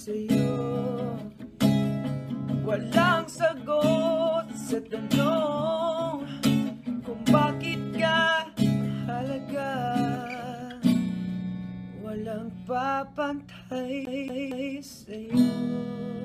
sa'yo Walang sagot sa tanong Kung bakit ka halaga Walang papantay sa'yo